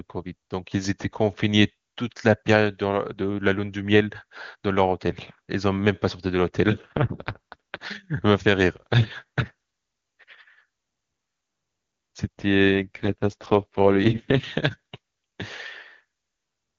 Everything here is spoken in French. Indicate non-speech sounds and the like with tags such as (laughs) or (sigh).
Covid. Donc ils étaient confinés toute la période dans la- de la lune de miel dans leur hôtel. Ils ont même pas sorti de l'hôtel. (laughs) Ça m'a fait rire. (laughs) C'était une catastrophe pour lui. (laughs)